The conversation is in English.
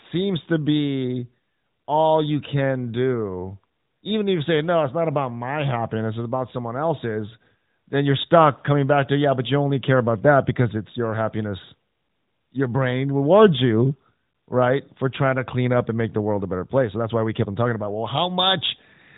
seems to be all you can do. Even if you say, no, it's not about my happiness, it's about someone else's, then you're stuck coming back to, yeah, but you only care about that because it's your happiness. Your brain rewards you, right, for trying to clean up and make the world a better place. So that's why we kept on talking about, well, how much